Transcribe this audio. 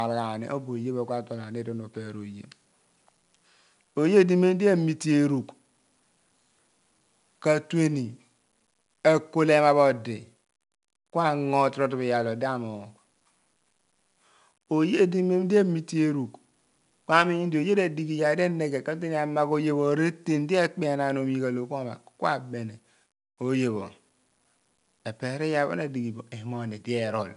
ghaani obu me atolani idipho opiroye pidi medi amite kol ema phodi kuigno tro trobi iyaar la moogh medi amole erugh kui mim doye radi iyaar d inighe katuuni maa retin die kpianan kua tomo ghiom yepho epiriyapho nadibo emogh mi dierol